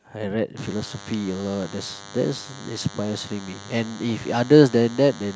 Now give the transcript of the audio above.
I read philosophy a lot that's that's inspiring me and if others then that and